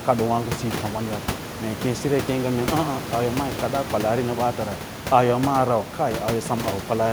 kaɗoo wǎǎgo siyo yo tomon yab, mee pə sira yi keẽ ngaǎǎ mee əə əə auya maa yo kadaa kwafaati ma ɓaatə ra, anya maa rau, ai auya yi sem au kwalaariya